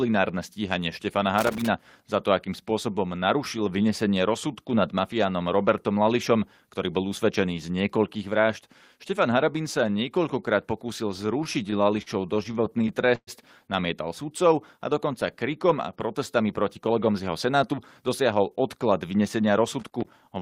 stíhanie Štefana Harabina za to, akým spôsobom narušil vynesenie rozsudku nad mafiánom Robertom Lališom, ktorý bol usvedčený z niekoľkých vražd. Štefan Harabin sa niekoľkokrát pokúsil zrušiť Lališov doživotný trest, namietal sudcov a dokonca krikom a protestami proti kolegom z jeho senátu dosiahol odklad vynesenia rozsudku,